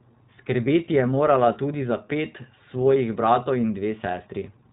Skrbeti je morala tudi za pet svojih bratov in dve sestri.